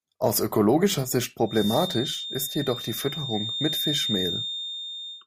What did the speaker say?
Aus ökologischer Sicht problematisch ist jedoch die Fütterung mit Fischmehl.